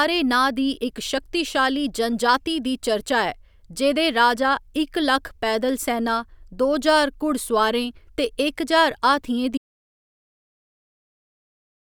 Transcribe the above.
नांऽ दी इक शक्तिशाली जनजाति दी चर्चा ऐ जेह्‌दे राजा इक लक्ख पैदल सैना, दो ज्हार घुड़सोआरें ते इक ज्हार हाथियें दी